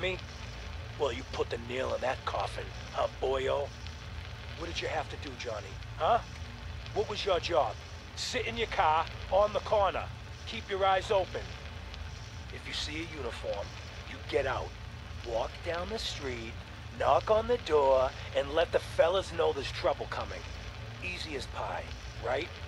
Well, you put the nail in that coffin, huh, boyo? What did you have to do, Johnny? Huh? What was your job? Sit in your car, on the corner. Keep your eyes open. If you see a uniform, you get out. Walk down the street, knock on the door, and let the fellas know there's trouble coming. Easy as pie, right?